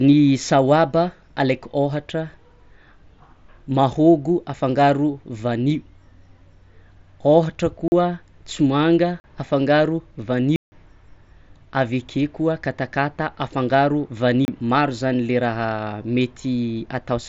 ny saoaba alaiko ohatra mahôgo afangaro vanio, ohatra koa tsomanga afangaro vanio, avekeo koa katakata afangaro vanio; maro zany le raha mety atao